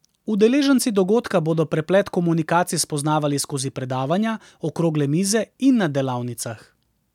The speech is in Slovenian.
Udeleženci dogodka bodo preplet komunikacij spoznavali skozi predavanja, okrogle mize in na delavnicah.